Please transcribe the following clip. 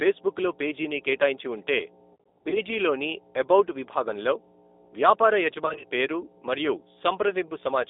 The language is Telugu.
ఫేస్బుక్ లో పేజీని కేటాయించి ఉంటే, పేజీలోని 'ఎబౌట్' విభాగంలో వ్యాపార యజమాని పేరు మరియు సంప్రదింపు